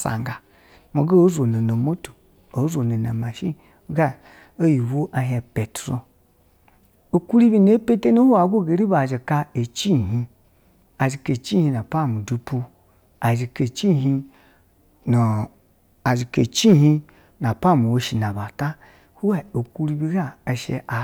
sanga, ga o zhono motu ga oyibwo a hien un petrol kuribi na i peni hwayi go shi azhi ka cihin na pwamwu dupu, a zhika cihin na pwamwu woshi naba ta hwan ukuribi ga ishe a